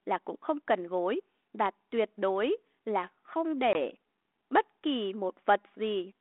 là cũng không cần gối và tuyệt đối là không để bất kỳ một vật gì